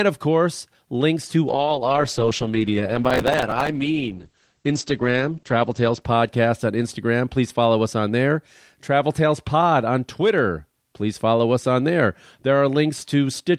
of course, links to all our social media. And by that, I mean Instagram, Travel Tales Podcast on Instagram. Please follow us on there. Travel Tales Pod on Twitter. Please follow us on there. There are links to Stitcher